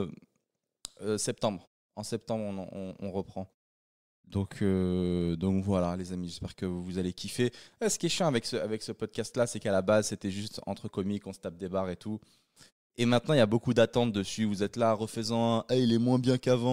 septembre. En septembre, on reprend. Donc, euh, donc voilà, les amis, j'espère que vous allez kiffer. Euh, ce qui est chiant avec ce, avec ce podcast-là, c'est qu'à la base, c'était juste entre comiques, on se tape des barres et tout. Et maintenant, il y a beaucoup d'attentes dessus. Vous êtes là, refaisant un il est moins bien qu'avant,